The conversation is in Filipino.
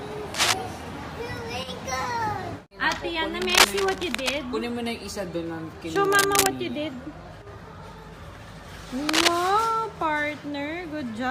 Ate Yana, may I see what you did? Kunin mo na yung isa doon. Show Mama what you did. Wow! partner. Good job,